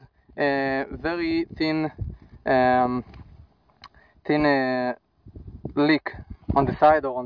a very thin um, thin uh, leak on the side or on